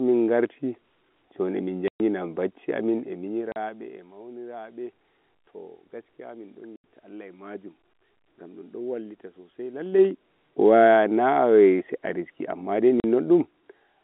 min ngarti joni e min jangina bacci amin e minyirabe eh maunirabe to gaskiya min don getta Allah eh majum gam dum don wada hollita sosai lallai wa'i na sai a riski amma dai eh minon dum